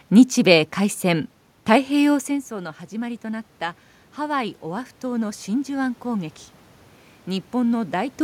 日米開戦太平洋戦争の始まりとなったハワイ・オアフ島の真珠湾攻撃日本の大